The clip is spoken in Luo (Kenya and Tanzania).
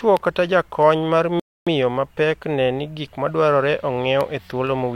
kata jakony mar miyo ma pek nee ni gik madwarore ong'iew e thuolo